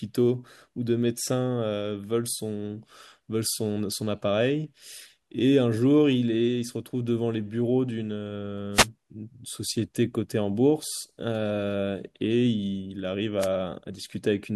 d'hôpitaux ou de médecins euh, veulent son, veulent son, son appareil. Et un jour, il est, il se retrouve devant les bureaux d'une euh, une société cotée en bourse euh, et il arrive à à discuter avec une